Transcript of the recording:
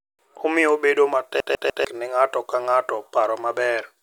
Omiyo bedo matek ne ng’ato ka ng’ato paro maber .